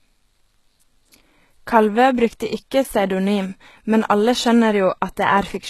Kalvø brukte ikke pseudonym, men alle skjønner jo at det er